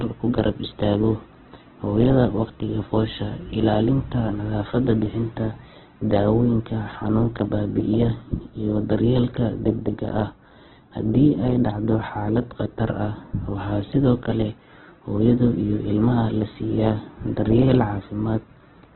faafa. Waxaa sidoo kale lagu ogaadaa haddii ilmaha uu ku jiro xaalad aan caadi ahayn iyadoo la adeegsanayo